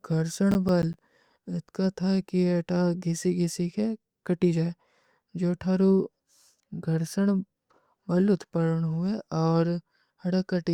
ଘର୍ସନ ବଲ ଇତକା ଥା କି ଅଟା ଘିସୀ-ଘିସୀ କେ କଟୀ ଜାଏ। ଜୋ ଥାରୋ ଘର୍ସନ ବଲ ଉଠପନ ହୁଏ। ଔର ଘର୍ସନ ବଲ ଇତକା ଥା